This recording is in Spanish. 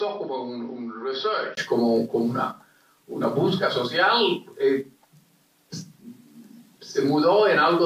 como un, research, como, una, una búsqueda social, eh, se mudó en algo